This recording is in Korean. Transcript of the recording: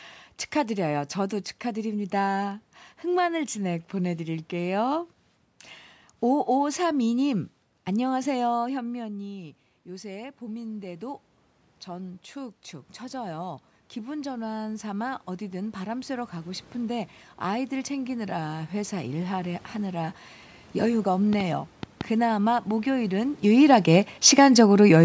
축하드려요. 저도 축하드립니다. 흑만을 진액 보내드릴게요. 5532님, 안녕하세요, 현미 언니. 요새 봄인데도 전축축 쳐져요. 기분 전환 삼아 어디든 바람 쐬러 가고 싶은데 아이들 챙기느라 회사 일하느라 여유가 없네요. 그나마 목요일은 유일하게 시간적으로